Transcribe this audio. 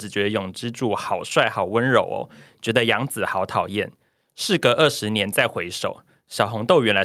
只觉得永之助好帅、好温柔哦，觉得杨子好讨厌。事隔二十年再回首，小红豆原来